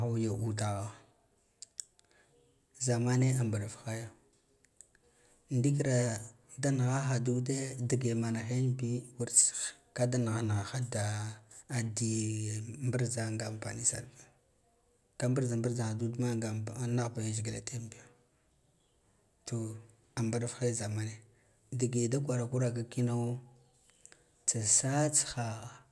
ya udaha zamane a mbufeya ndivir a da nighaha da ndige wur sih niha da di mburza ga anpani sarbi ka mburba nahba yazgila diyanbi to ambufe zaman zaman dige da kwarakuraka kino tsasa tsiha